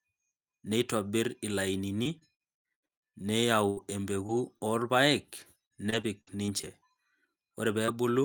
nitobir ilaininibneyau embeku nepik ninche ore pebulu